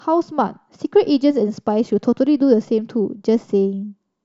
how smart secret agents and spies should totally do the same too just saying